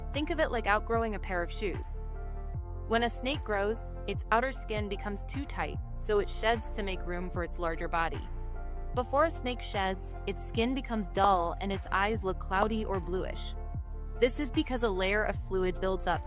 Think of it like outgrowing a pair of shoes. When a snake grows, its outer skin becomes too tight, so it sheds to make room for its larger body. Before a snake sheds, its skin becomes dull and its eyes look cloudy or bluish. This is because a layer of fluid builds up